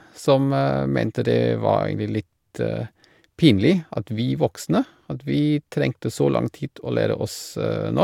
Som mente det var egentlig litt pinlig at vi voksne, at vi trengte så lang tid å lære oss